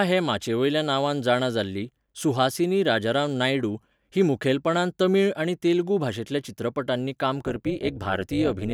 हे माचयेवेल्या नांवान जाणा जाल्ली, सुहासिनी राजाराम नायडू, ही मुखेलपणान तमिळ आनी तेलुगू भाशेंतल्या चित्रपटांनी काम करपी एक भारतीय अभिनेत्री.